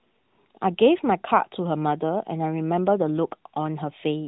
I gave my card to her mother and I remember the look on her face